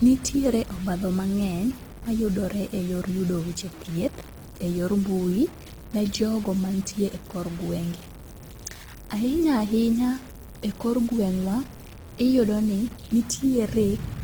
Nitiere obadho mang'eny mayudore e yor yudo weche thieth e yor mbui ne jogo mantie e kor gwenge. Ahinya ahinya e kor gweng'wa iyudo ni nitiere